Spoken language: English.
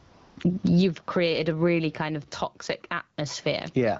you've created a really kind of toxic atmosphere. Yeah,